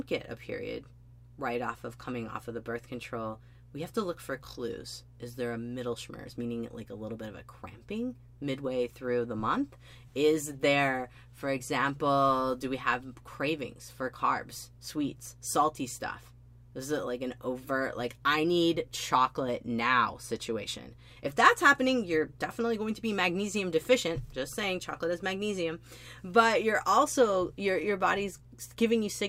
get a period right off of coming off of the birth control, we have to look for clues. Is there a mittelschmerz, meaning like a little bit of a cramping? midway through the month? Is there, for example, do we have cravings for carbs, sweets, salty stuff? Is it like an overt, like, I need chocolate now situation? If that's happening, you're definitely going to be magnesium deficient. Just saying, chocolate is magnesium. But you're also, your, your body's giving you